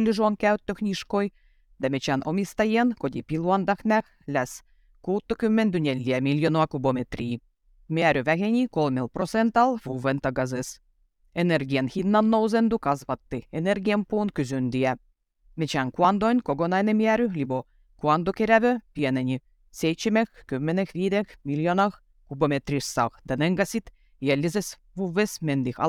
tevollisuon käyttökniskoi, da mechan omistajien kodi kotipiluandah näh läs 64 miljoonaa kubometriä. Miery väheni kolmel prosental vuventa gazes. Energian hinnan nousen du kasvatti energian puun kysyntiä, Michan Kwandoin kokonainen määrä libo Kwandokerevö pieneni 75 miljoonah kubometrissa Danengasit jällisessä vuves mendih